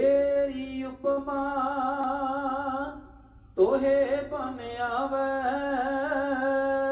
ਤੇਰੀ ਉਪਮਾ